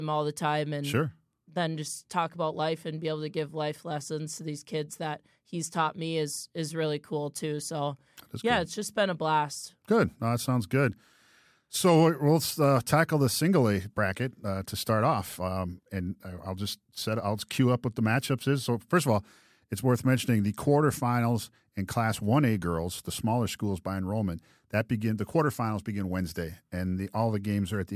him all the time, and sure then just talk about life and be able to give life lessons to these kids that he's taught me is is really cool too. So yeah, good. it's just been a blast. Good. No, that sounds good. So uh, we'll uh, tackle the single A bracket uh, to start off, um, and uh, I'll just set I'll queue up what the matchups is. So first of all, it's worth mentioning the quarterfinals in Class 1A girls, the smaller schools by enrollment, that begin the quarterfinals begin Wednesday, and the, all the games are at the